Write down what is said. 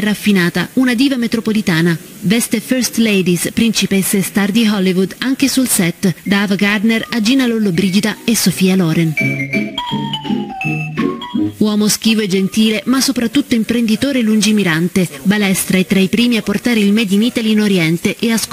raffinata, una diva metropolitana. Veste first ladies, principesse e star di Hollywood anche sul set, da Ava Gardner a Gina Lollobrigida e Sofia Loren. Uomo schivo e gentile, ma soprattutto imprenditore lungimirante, Balestra è tra i primi a portare il Made in Italy in Oriente e a